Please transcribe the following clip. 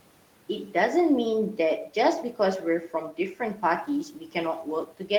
it doesn't mean that just because we're from different parties we cannot work